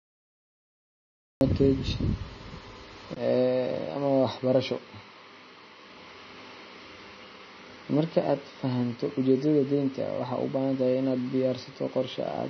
business mortgage, ama waxbarasho. Marka aad fahanto ujeeddada deynta, waxaad u baahan tahay in aad diyaarsato qorshe cad